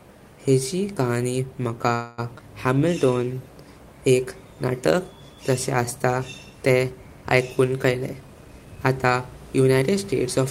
हेजी कहानी माका 'हैमिल्टन' एक नाटाक जशे अस्ता तेह ऐकून काले। आत्तां युनायटेड स्टेट्स ऑफ